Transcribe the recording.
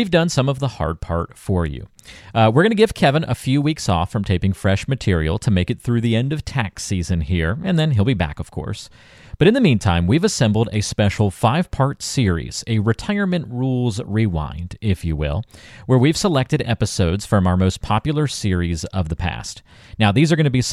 done some of the hard part for you. Uh, we're going to give Kevin a few weeks off from taping fresh material to make it through the end of tax season here, and then he'll be back, of course. But in the meantime, we've assembled a special five part series, a retirement rules rewind, if you will, where we've selected episodes from our most popular series of the past. Now, these are going to be